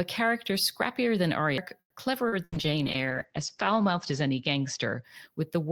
a character scrappier than Arya Stark, cleverer than Jane Eyre, as foul mouthed as any gangster, with the